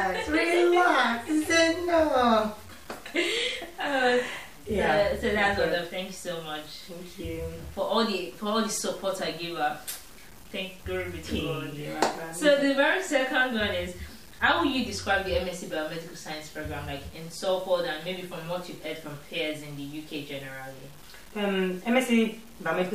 relax, it's enough. Uh, yeah. So, that's all. Thank you so much. Thank you for all the for all the support I give her. Thank glory be to God. So the very second one is. How would you describe the MSc Biomedical Science program like in Salford and maybe from what you've heard from peers in the UK generally? um, MSc biomedical